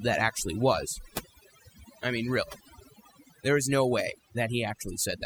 that actually was. I mean, really, there is no way that he actually said